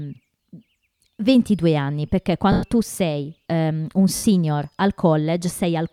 22 anni, perché quando tu sei um, un senior al college, sei al